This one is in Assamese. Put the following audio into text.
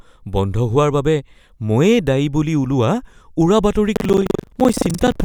বন্ধ হোৱাৰ বাবে ময়েই দায়ী বুলি ওলোৱা উৰাবাতৰিক লৈ মই চিন্তাত